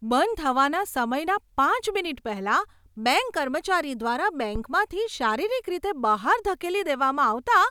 બંધ થવાના સમયના પાંચ મિનિટ પહેલાં બેંક કર્મચારી દ્વારા બેંકમાંથી શારીરિક રીતે બહાર ધકેલી દેવામાં આવતા,